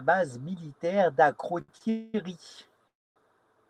base militaire d'Akrotiri.